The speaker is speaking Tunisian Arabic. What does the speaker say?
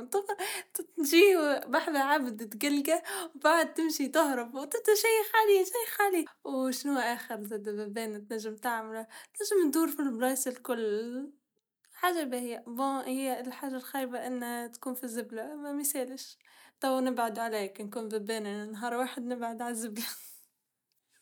ليش؟ لإن النحل كمملكة قائمة على العمل الجماعي موش كل فرد ماشي لحاله لا، عمل جماعي إن-إنتاجية محترمة لآخر اليوم منظمين لأبعد حد، يا أخي سبحان الله عالم لحاله هاي النحل والنمل.